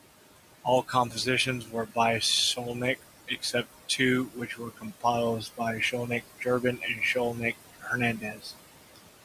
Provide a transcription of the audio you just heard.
All compositions were by Skolnick, except two which were composed by Skolnick-Joubran and Skolnick-Hernandez.